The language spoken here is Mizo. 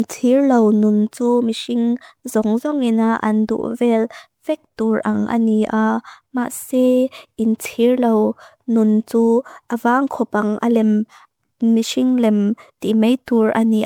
Intir lau nun tu mishing zong zongina andu uvel vektur ang ania. Ma se intir lau nun tu avang kopang alem mishing lem timetur ania.